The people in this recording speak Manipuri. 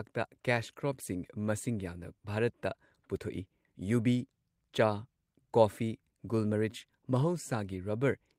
ꯊꯥꯛꯇ ꯀꯦꯁ ꯀ꯭ꯔꯣꯞꯁꯤꯡ ꯃꯁꯤꯡ ꯌꯥꯝꯅ ꯚꯥꯔꯠꯇ ꯄꯨꯊꯣꯛꯏ, ꯌꯨꯕꯤ, ꯆꯥ, ꯀꯣꯐꯤ, ꯒꯨꯜ ꯃꯤꯔꯆ , ꯃꯍꯧꯁꯥꯒꯤ ꯔꯕꯕꯔ,